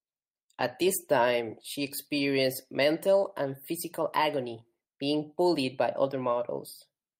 At this time, she experienced mental and physical agony, being bullied by other models.